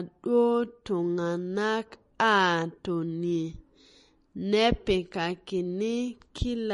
laduo tunganak atonie nepikakini kila